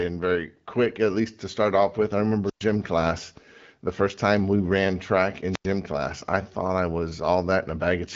and very quick, at least to start off with. I remember gym class. The first time we ran track in gym class, I thought I was all that in a bag of